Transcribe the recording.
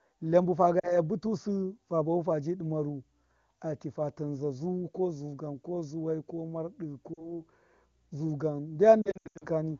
iyabṫ faga iya butusṫ fa bafu faji dṫma ru ati fa tṫnza zu ko zugan ko zuwai ko maidṫ ko zugan ndtm dai neitin kani